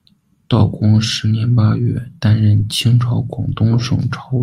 道光十年八月，担任清朝广东省潮